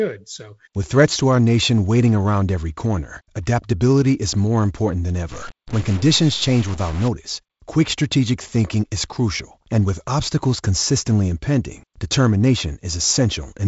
should. So, with threats to our nation waiting around every corner, adaptability is more important than ever. When conditions change without notice, quick strategic thinking is crucial, and with obstacles consistently impending, determination is essential in